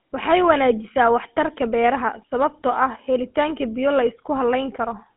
Waxay wanaajisaa waxtarka beeraha sababtoo ah helitaanka biyo la isku halayn karo.